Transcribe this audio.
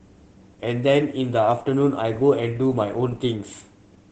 and then in the afternoon I go and do my own things